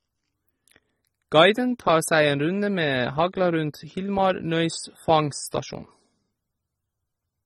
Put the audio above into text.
Guiden tar seg en runde med hagla rundt Hilmar Nøis' fangststasjon.